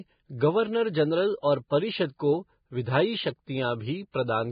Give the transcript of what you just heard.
governor general और परिषद को विधायी शक्तियाँ भी प्रदान